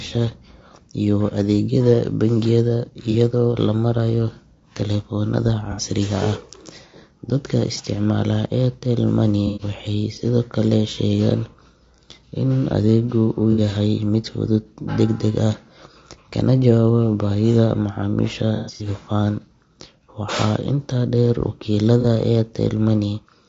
iyo adeegyada bangiyada iyadoo loo marayo telefoonada casriga ah. Dadka isticmaala Airtel Money waxay sidoo kale sheegaan in adeeggu uu yahay mid fudud, degdeg ah, kana jawaaba baahida macaamiisha si hufan. Waxaa intaa dheer, wakiillada Airtel Money